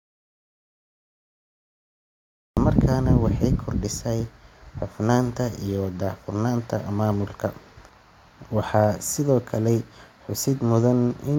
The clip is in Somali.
markaana waxay kordhisay hufnaanta iyo daahfurnaanta maamulka. Waxaa sidoo kale xusid mudan